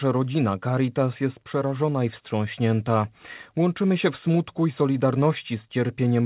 że rodzina Caritas jest przerażona i wstrząśnięta. Łączymy się w smutku i solidarności z cierpieniem